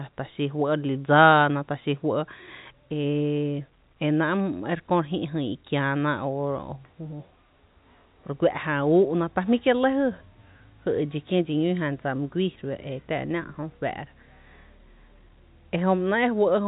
xí fɇ’ li dsáána ta xí fɇ’ e e náá’ e re kö re jï’ jyn i kiána o re guⱥ’ jan úú’na o ta jmí’ kié’ lɇ jy e dxi kién dxi ñún jan dsa my guíí e re faá’ra e jöba néé’ e e fɇ’